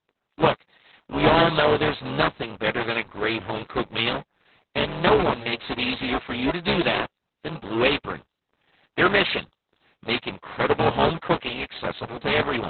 Look, we all know there's nothing better than a great home cooked meal, and no one makes it easier for you to do that than Blue Apron. Their mission make incredible home cooking accessible to everyone.